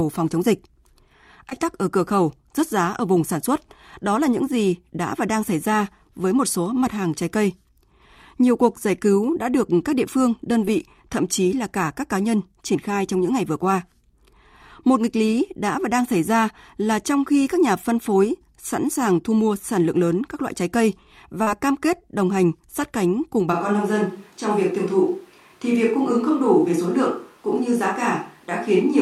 phòng chống dịch ách tắc ở cửa khẩu, rớt giá ở vùng sản xuất. Đó là những gì đã và đang xảy ra với một số mặt hàng trái cây. Nhiều cuộc giải cứu đã được các địa phương, đơn vị, thậm chí là cả các cá nhân triển khai trong những ngày vừa qua. Một nghịch lý đã và đang xảy ra là trong khi các nhà phân phối sẵn sàng thu mua sản lượng lớn các loại trái cây và cam kết đồng hành sát cánh cùng bà con nông dân trong việc tiêu thụ, thì việc cung ứng không đủ về số lượng cũng như giá cả đã khiến nhiều siêu